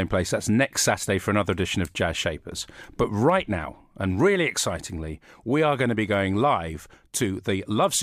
place. That's next Saturday for another edition of Jazz Shapers. But right now, and really excitingly, we are going to be going live to the Love